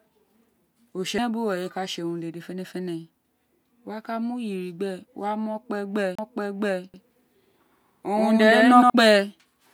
oritsene bu we owun re kã tse urun dèdé fenefene wo wa ka mu uyiri gbe wa mo okpe gbe owun de re